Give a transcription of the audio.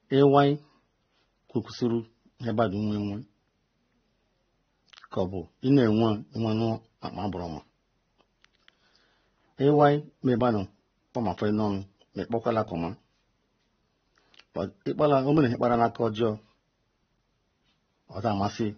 iwai kosuru nha badu wen kobu inewen iwenu akpa buruomao, iwai mebadu nkpoma funuonu ikpakwala koma ikpala omene nu nhe ikpara nu aka ojor oza amasi